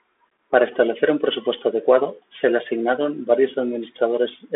Para establecer un presupuesto adecuado, se le asignaron varios administradores